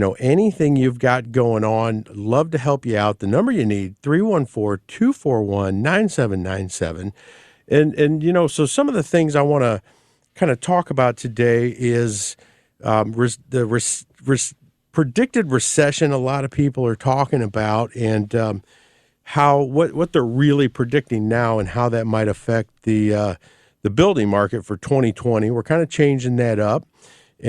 know, anything you've got going on, love to help you out. The number you need, 314 241 9797. And, and, you know, so some of the things I want to kind of talk about today is um, res- the res- res- predicted recession a lot of people are talking about and um, how what, what they're really predicting now and how that might affect the, uh, the building market for 2020. We're kind of changing that up